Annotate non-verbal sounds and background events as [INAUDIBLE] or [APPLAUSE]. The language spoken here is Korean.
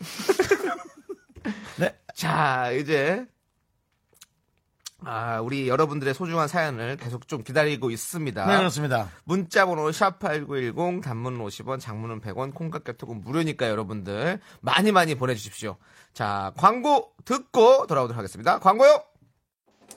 [LAUGHS] 네. 자, 이제 아, 우리 여러분들의 소중한 사연을 계속 좀 기다리고 있습니다. 네, 그렇습니다. 문자 번호 샵8910 단문은 50원, 장문은 100원, 콩깍 개톡은 무료니까 여러분들 많이 많이 보내 주십시오. 자, 광고 듣고 돌아오도록 하겠습니다. 광고요.